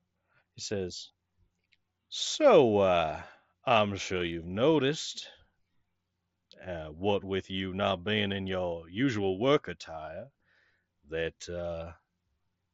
He says, So, uh, I'm sure you've noticed, uh, what with you not being in your usual work attire, that uh,